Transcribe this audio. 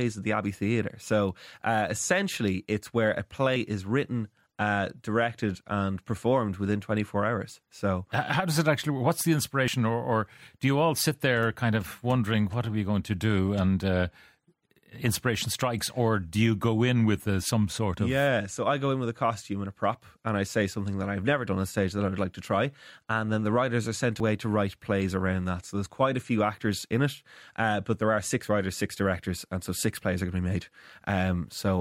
at the Abbey Theatre. So uh, essentially, it's where a play is written uh, directed and performed within 24 hours. So, how does it actually? What's the inspiration, or, or, do you all sit there kind of wondering what are we going to do, and uh, inspiration strikes, or do you go in with uh, some sort of? Yeah, so I go in with a costume and a prop, and I say something that I've never done on stage that I would like to try, and then the writers are sent away to write plays around that. So there's quite a few actors in it, uh, but there are six writers, six directors, and so six plays are going to be made. Um, so